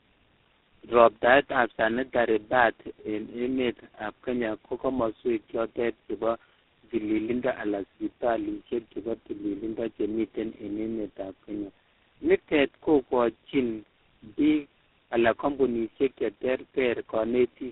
robtaetab sanitary pads en emetab Kenya ko komoswek chotet chebo tililindo alaa sipitalishek chebo tililindo chemiten en emetab kenya, nitet ko kochin biik alaa kombunishek cheterter konetisiet